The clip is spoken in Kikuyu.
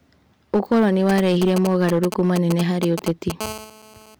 ũkoroni warehire mogarũrũku manene harĩ ũteti.